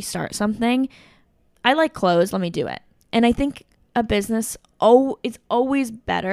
start something. I like clothes, let me do it. And I think a business oh it's always better